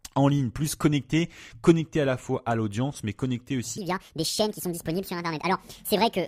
en ligne, plus connecté, connecté à la fois à l'audience, mais connecté aussi via des chaînes qui sont disponibles sur Internet. Alors, c'est vrai que